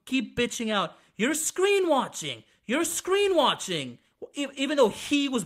keep bitching out, "You're screen watching. You're screen watching." Even though he was